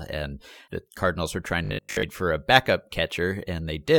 And the Cardinals were trying to trade for a backup catcher, and they